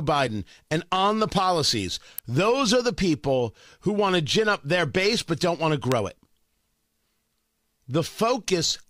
Biden and on the policies, those are the people who want to gin up their base but don't want to grow it. The focus